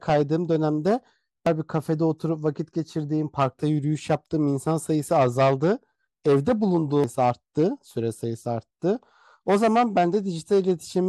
kaydığım dönemde beraber bir kafede oturup vakit geçirdiğim, parkta yürüyüş yaptığım insan sayısı azaldı. Evde bulunduğum sayısı arttı, süre sayısı arttı. O zaman ben de dijital iletişimi